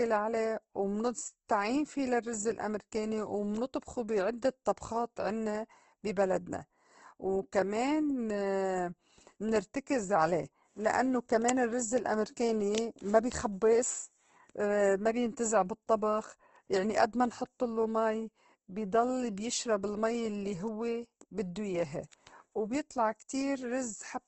عليه ومنستعين في للرّز الأمريكاني ومنطبخه بي عدّة طبخات عِنّا بي بلدنا، وكمان منرتكز عليه لإنّو كمان الرّز الأمريكاني ما بي خبّص ما بينتزع بالطّبخ يعني أد ما نحطلّو مي بي ضل بيشرب المي يلّي هوّ بدّو ياها وبيطلع كتير رز حبته